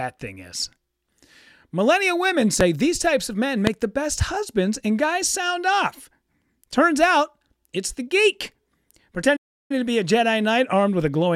that thing is. Millennial women say these types of men make the best husbands and guys sound off. Turns out it's the geek pretending to be a Jedi Knight armed with a glowing